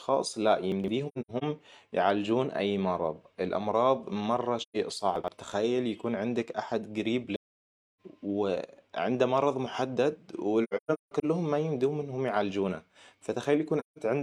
الاشخاص لأ يمديهم إن هم يعالجون أي مرض الأمراض مرة شيء صعب تخيل يكون عندك أحد قريب وعنده مرض محدد والعلما كلهم ما يمدون إنهم يعالجونه فتخيل يكون إنت